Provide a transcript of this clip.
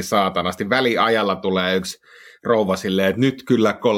saatanasti. Väliajalla tulee yksi rouva silleen, että nyt kyllä